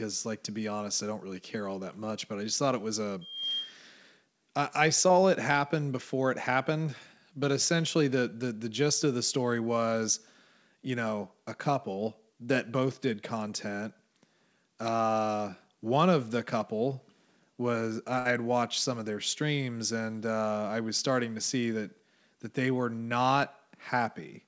because, like, to be honest, I don't really care all that much. But I just thought it was a. I, I saw it happen before it happened, but essentially the the the gist of the story was, you know, a couple that both did content. Uh, one of the couple was I had watched some of their streams, and uh, I was starting to see that that they were not happy.